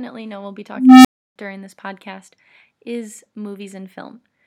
know we'll be talking during this podcast is movies and film.